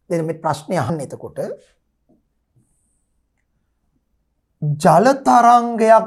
දැන් මේ ප්‍රශ්නේ අහන්නේ එතකොට ජල තරංගයක්